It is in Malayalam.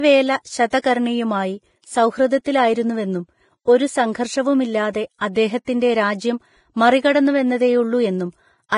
ഖരവേല ശതകർണിയുമായി സൗഹൃദത്തിലായിരുന്നുവെന്നും ഒരു സംഘർഷവുമില്ലാതെ അദ്ദേഹത്തിന്‍റെ രാജ്യം മറികടന്നുവെന്നതേയുള്ളൂ എന്നും